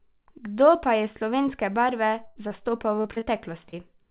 Kdo pa je slovenske barve zastopal v preteklosti?